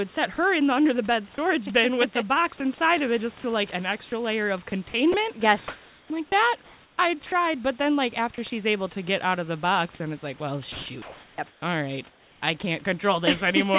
would set her in the under the bed storage bin with the box inside of it just to like an extra layer of containment. Yes. Like that I tried, but then like after she's able to get out of the box, then it's like, well, shoot. Yep. All right, I can't control this anymore.